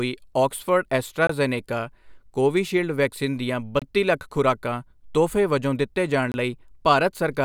ਹੋਈ Oxford Astra Zeneca Covishield vaccine ਦੀਆਂ ਬੱਤੀ ਲੱਖ ਖ਼ੁਰਾਕਾਂ ਤੋਹਫ਼ੇ ਵਜੋਂ ਦਿੱਤੇ ਜਾਣ ਲਈ ਭਾਰਤ ਸਰਕਾਰ